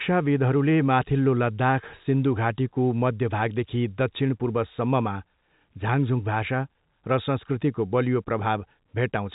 शिक्षाविद्हरूले माथिल्लो लद्दाख, सिन्धु घाटीको मध्य भागदेखि दक्षिणपूर्वसम्ममा झाङझुङ भाषा र संस्कृतिको बलियो प्रभाव भेट्टाउँछन्।